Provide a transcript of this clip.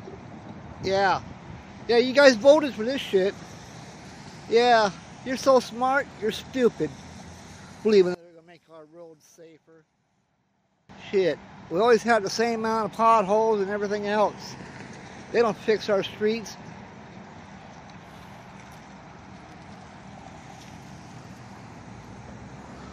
Yeah. Yeah, you guys voted for this shit. Yeah, you're so smart, you're stupid. Believing that they're gonna make our roads safer. Shit. We always had the same amount of potholes and everything else. They don't fix our streets.